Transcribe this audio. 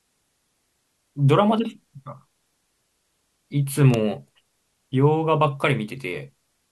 ドラマですかいつも洋画ばっかり見てて、